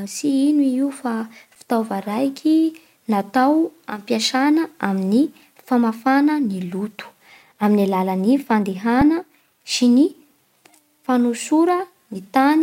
tsy ino io fa fitaova raiky natao ampiasana amin'ny famafàna ny loto amin'ny alalan'ny fandehana sy ny fanosora ny tany